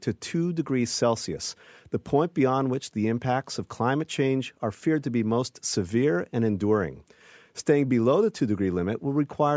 to 2 degrees Celsius, the point beyond which the impacts of climate change are feared to be most severe and enduring. Staying below the 2 degree limit will require